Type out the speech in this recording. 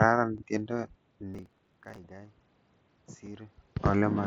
Gararan tyendo ni gaigai siir olemagaat